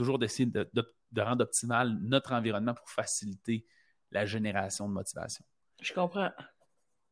toujours d'essayer de rendre optimal notre environnement pour faciliter la génération de motivation. Je comprends.